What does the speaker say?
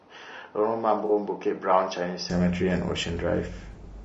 Lorong Mambong Bukit Brown Chinese Cemetery and Ocean Drive